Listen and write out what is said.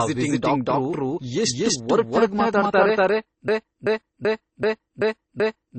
visiting doctor ಎಷ್ಟ್ ಒರ್ಟಾಗ್ ಮಾತಾಡ್ತಾರೆ,